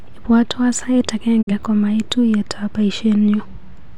Ibwatwa sait agenge komait tuiyetab baishenyu.